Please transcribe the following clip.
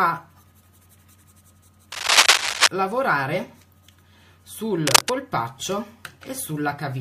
a lavorare sul polpaccio e sulla